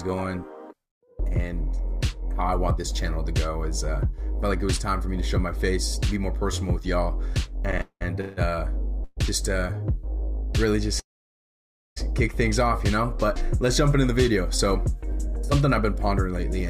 going and how I want this channel to go. Is uh, I felt like it was time for me to show my face, be more personal with y'all, and uh, just uh, really just kick things off, you know. But let's jump into the video. So something I've been pondering lately,